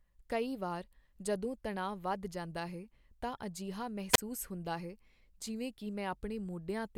ਕਈ ਵਾਰ, ਜਦੋਂ ਤਣਾਅ ਵਧ ਜਾਂਦਾ ਹੈ, ਤਾਂ ਅਜਿਹਾ ਮਹਿਸੂਸ ਹੁੰਦਾ ਹੈ ਜਿਵੇਂ ਕਿ ਮੈਂ ਆਪਣੇ ਮੋਢਿਆਂ